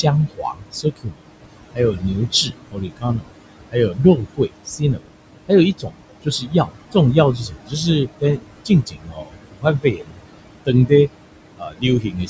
姜黄、c i r c u m i n 还有牛至 oregano，还有肉桂 cinnamon，还有一种哦，就是药，这种药是什么？就是在近景哦，武汉肺炎等的啊流行的